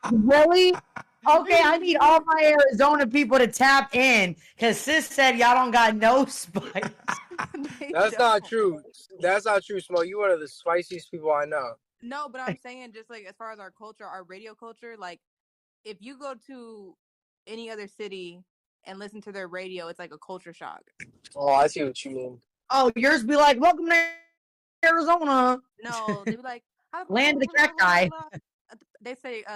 really? Okay, I need all my Arizona people to tap in because sis said y'all don't got no spice. That's don't. not true. That's not true, Smo. You one of the spiciest people I know. No, but I'm saying just like as far as our culture, our radio culture, like if you go to any other city and listen to their radio, it's like a culture shock. Oh, I see what you mean. Oh, yours be like, "Welcome to Arizona." No, they be like, "Land of the cacti." They say,